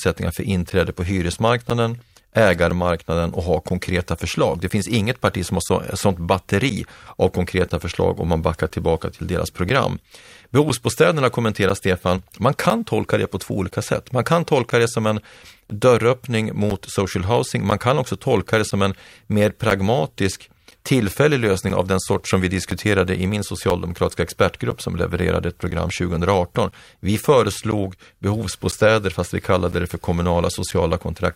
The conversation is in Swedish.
förutsättningar för inträde på hyresmarknaden, ägarmarknaden och ha konkreta förslag. Det finns inget parti som har så, sånt batteri av konkreta förslag om man backar tillbaka till deras program. Behovsbostäderna kommenterar Stefan, man kan tolka det på två olika sätt. Man kan tolka det som en dörröppning mot social housing. Man kan också tolka det som en mer pragmatisk tillfällig lösning av den sort som vi diskuterade i min socialdemokratiska expertgrupp som levererade ett program 2018. Vi föreslog behovsbostäder fast vi kallade det för kommunala sociala kontrakt